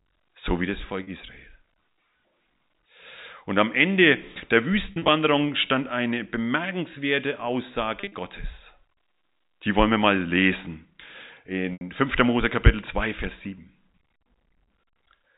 So wie das Volk Israel. Und am Ende der Wüstenwanderung stand eine bemerkenswerte Aussage Gottes. Die wollen wir mal lesen. In 5. Mose Kapitel 2, Vers 7.